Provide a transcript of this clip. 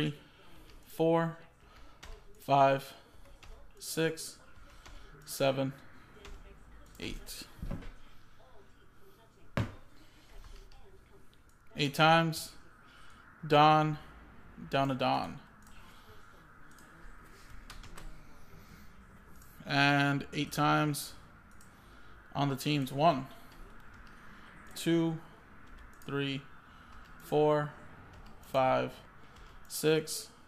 four, five, six, seven, eight. Eight times. Don, down a Don. And eight times on the teams. One, two, three, four, five, six,